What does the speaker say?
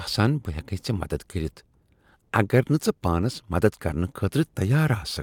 باسان بہٕ ہیکیے ژے مدتھ کٔرِتھ اگر نہٕ ژٕ پانس مدتھ کرنہٕ خٲطرٕ تیار آسِکھ